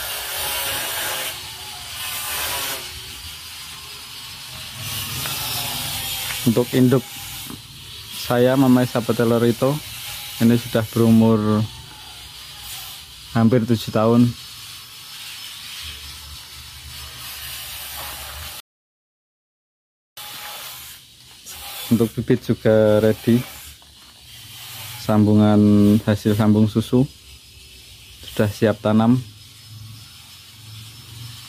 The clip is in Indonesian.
untuk induk saya mamai petelur telur itu ini sudah berumur hampir tujuh tahun untuk bibit juga ready sambungan hasil sambung susu sudah siap tanam